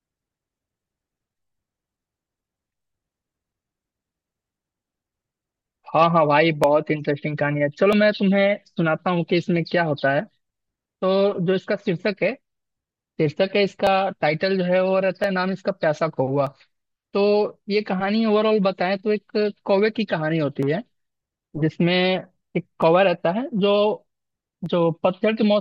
हाँ हाँ भाई बहुत इंटरेस्टिंग कहानी है चलो मैं तुम्हें सुनाता हूँ कि इसमें क्या होता है तो जो इसका शीर्षक है शीर्षक है इसका टाइटल जो है वो रहता है नाम इसका प्यासा कौवा तो ये कहानी ओवरऑल बताएं तो एक कौवे की कहानी होती है जिसमें एक कौवा रहता है जो जो पतझड़ के